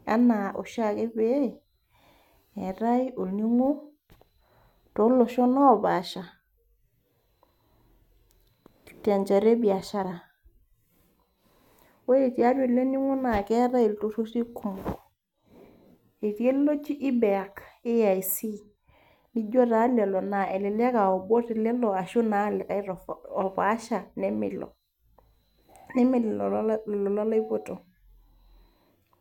enaa oshiake eetae olningo tiatua loshon oopaasha tenchoto ebiashara ,ore tele ningo naa keetae iltururi kumok naijo taata ibeak aibc naijo taa lelo ashu likae naa opaasha leme ilo tooleleo laipoto.